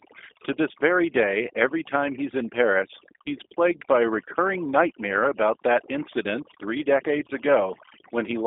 To this very day, every time he's in Paris, he's plagued by a recurring nightmare about that incident three decades ago when he